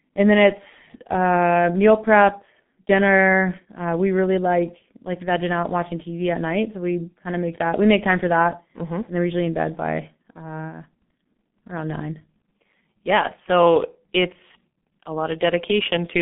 and then it's uh, meal prep, dinner. Uh, we really like like vegging out, watching TV at night, so we kind of make that. We make time for that, mm-hmm. and they're usually in bed by uh, around nine. Yeah. So it's a lot of dedication to